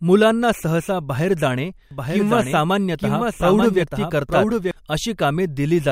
मुलांना सहसा बाहेर जाणे किंवा सामान्यतः प्रौढ व्यक्ती करतात अशी कामे दिली